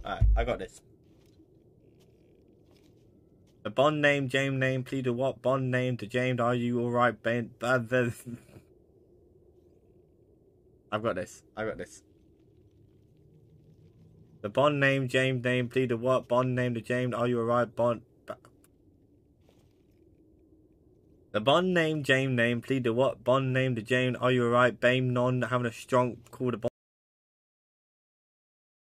Alright, I got this. The Bond name, James name, plead the what? Bond name, the James. Are you alright, Ben? I've got this. I've got this. The Bond name, James name, plead the what? Bond name, the James. Are you alright? Bond. The Bond name, James name, plead the what? Bond name, the James. Are you alright? Bame non having a strong call the